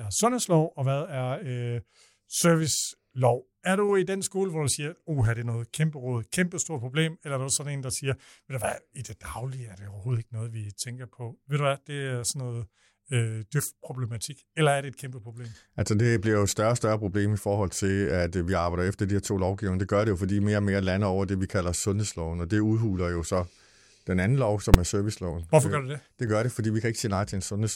er sundhedslov, og hvad er øh, service lov. Er du i den skole, hvor du siger, uha, det er noget kæmpe råd, kæmpe stort problem, eller er du sådan en, der siger, ved du hvad, i det daglige er det overhovedet ikke noget, vi tænker på. Ved du hvad, det er sådan noget øh, døft problematik eller er det et kæmpe problem? Altså det bliver jo et større og større problem i forhold til, at øh, vi arbejder efter de her to lovgivninger. Det gør det jo, fordi mere og mere lander over det, vi kalder sundhedsloven, og det udhuler jo så den anden lov, som er serviceloven. Hvorfor gør det øh, det? Det gør det, fordi vi kan ikke sige nej til en